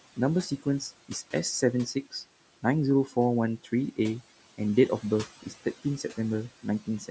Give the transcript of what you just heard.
Number sequence IS S seven six nine Zero four one three A and Date of birth IS thirteen September nineteen